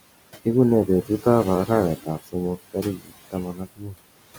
igunee betut ab arawet ab somok tarigit taman ak muut